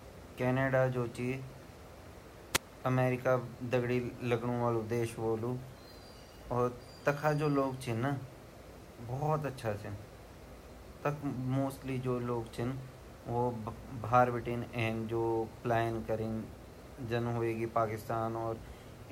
कनाडा जु ची उ यू. के से रिलेटेड ची ता यख इंग्लिश ही ब्वोली जांदी सब भाषा-भूषा इंग्लिश ही ची वख क्रिटियन ही ज़्यादा वोन्दा वख सबसे ज़्यादा हमा भारत बाटिन लोग कनाडा चलिगा पुंजाबा गाऊँ का गाऊँ वख